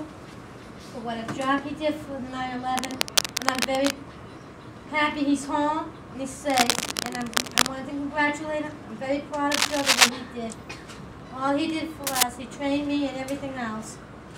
for what a job he did for 9-11, and I'm very happy he's home and he's safe, and I'm, I wanted to congratulate him. I'm very proud of Joe the way he did. All he did for us, he trained me and everything else.